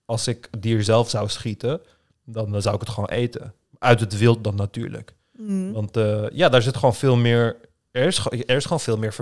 Als ik dier zelf zou schieten, dan zou ik het gewoon eten. Uit het wild dan natuurlijk. Mm. Want eh, ja, daar zit gewoon veel meer... Er is, er is gewoon veel meer